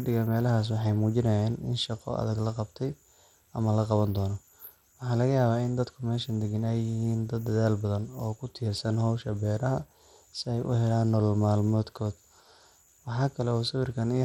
dhigey meelahaas waxay muujinayaan in shaqo adag la qabtay ama la qaban doono. Waxaa laga yaabaa in dadka meesha degan ay yihiin dad dadaal badan oo ku tiirsan hawsha beeraha si ay u helaan nolol maalmeedkooda. Waxa kale oo sawirkan i